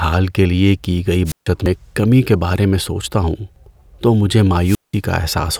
کے لیے کی گئی بچت میں کمی کے بارے میں سوچتا ہوں تو مجھے مایوسی کا احساس